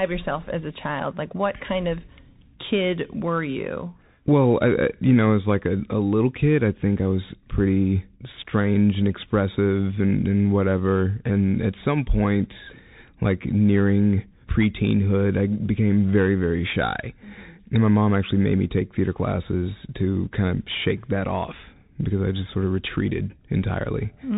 yourself as a child. Like, what kind of kid were you? Well, I, you know, as like a, a, little kid, I think I was pretty strange and expressive and, and whatever. And at some point, like nearing preteenhood, I became very, very shy. And my mom actually made me take theater classes to kind of shake that off because I just sort of retreated entirely.